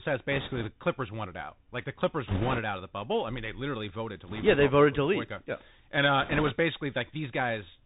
says basically the Clippers wanted out. Like the Clippers wanted out of the bubble. I mean, they literally voted to leave. Yeah, the they voted to leave. Yeah, and uh, and it was basically like these guys